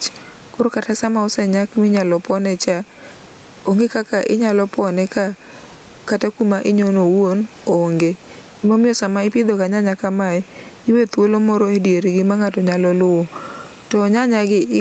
koro kata sam aosenyak minyalo pone cha, onge kaka inyalo pone ka kata kuma inyono owuon onge. Emomiyo sama ipidhoga nyanya kamae, iwe thulo moro e diergi ma ng'ato nyalo luwo, to nyanyagi igone